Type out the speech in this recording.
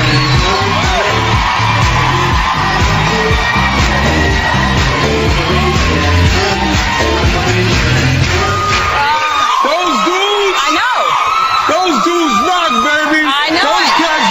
dudes rock, baby. I know Those it.